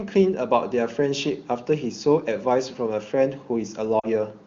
clean about their friendship after he sought advice from a friend who is a lawyer